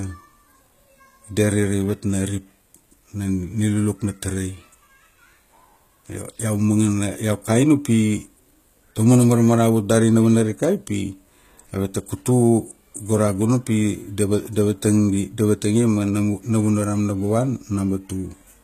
dari ra aivat na rip na nililuk na tarai, io iau mangana, iau kaina upi taumana marmaravut dari na vanarikai pi aveta kutu gora gunan upi da va da vatang da vatangia ma navunaram namba vuan, namba tu.